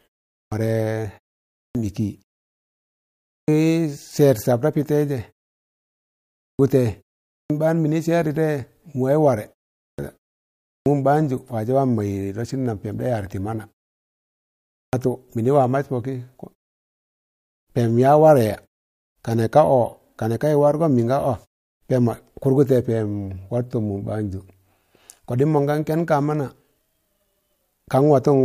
warẹ taram ịkị, sẹẹr sab da pị taịzẹ. Kụrgụtẹ ɓaan mịnị sẹẹrị taịyẹ mụ waị warẹ, mụm ɓaan jụ wajẹ wam mọị lọsịn nam pẹm ɗa ya tị mana, watụ mịnị wa maz pọkị pẹm ya wai ya? ka nẹg ka ọ ka nẹg kayị wargọm mịnga ọ, kụrgụtẹ pẹm war tọm mụm ɓaan jụ, kọɗịm mọn gan kẹn ka mana kan watun